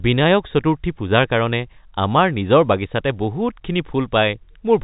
বিনায়ক চতুৰ্থী পূজাৰ কাৰণে আমাৰ নিজৰ বাগিচাতে বহুতখিনি ফুল পাই মোৰ